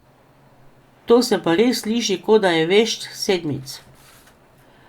To se pa res sliši, kot da je vešč sedmic.